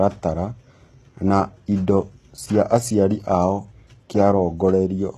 mĩtaratara, na indo cia aciari ao kĩarongoreirio